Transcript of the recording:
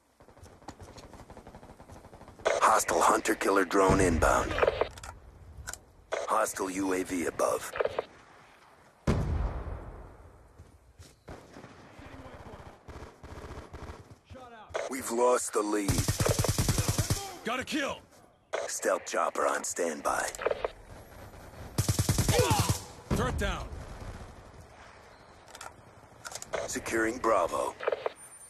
Hostile hunter-killer drone inbound. Hostile UAV above. We've lost the lead. Got a kill. Stealth chopper on standby. Threat down. Securing Bravo.